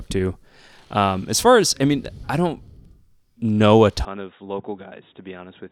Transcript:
up to. Um, as far as I mean, I don't know a ton of local guys to be honest with